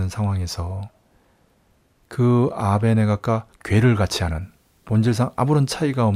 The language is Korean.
상황에서 그 아베네가가 괴를 같이 하는 본질상 아무런 차이가